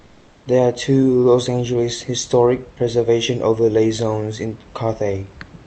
There are two Los Angeles Historic Preservation Overlay Zones in Carthay.